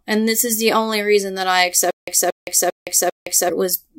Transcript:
And this is the only reason that I accepted was